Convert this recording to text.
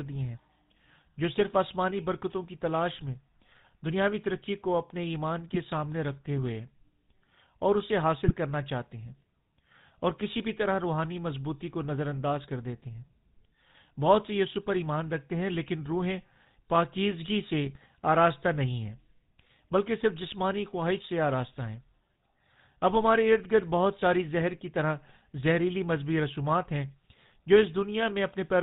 دیے ہیں جو صرف آسمانی برکتوں کی تلاش میں دنیاوی ترقی کو اپنے ایمان کے سامنے رکھتے ہوئے اور اسے حاصل کرنا چاہتے ہیں اور کسی بھی طرح روحانی مضبوطی کو نظر انداز کر دیتے ہیں بہت سے یسو پر ایمان رکھتے ہیں لیکن روحیں پاکیزگی سے آراستہ نہیں ہیں بلکہ صرف جسمانی خواہش سے آراستہ ہیں اب ہمارے ارد گرد بہت ساری زہر کی طرح زہریلی مذہبی رسومات ہیں جو اس دنیا میں اپنے